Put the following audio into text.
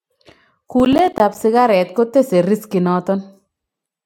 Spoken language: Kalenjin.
Kuulet ab sikaret kotese riskinoton